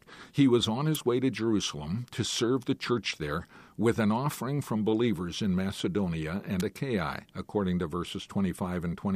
He was on his way to Jerusalem to serve the church there with an offering from believers in Macedonia and Achaia, according to verses 25 and